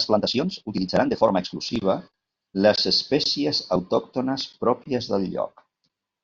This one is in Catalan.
plantacions utilitzaran de forma exclusiva les espècies autòctones pròpies del lloc.